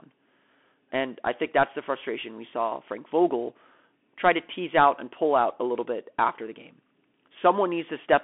on. And I think that's the frustration we saw Frank Vogel try to tease out and pull out a little bit after the game. Someone needs to step